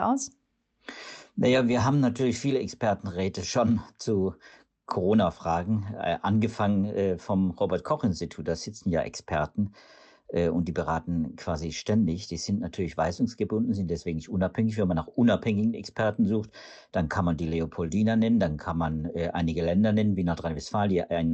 aus? Naja, wir haben natürlich viele Expertenräte schon zu Corona-Fragen, äh, angefangen äh, vom Robert Koch-Institut, da sitzen ja Experten. Äh, und die beraten quasi ständig. Die sind natürlich weisungsgebunden, sind deswegen nicht unabhängig. Wenn man nach unabhängigen Experten sucht, dann kann man die Leopoldiner nennen, dann kann man äh, einige Länder nennen, wie Nordrhein-Westfalen, die einen